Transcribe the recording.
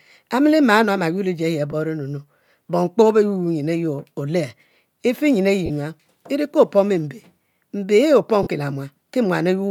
bom kpo be yuo yuo nyin ayi oley efe nyin ayi nyuam eri ke opomo mbe, mbe yi opom ki le muan ki muan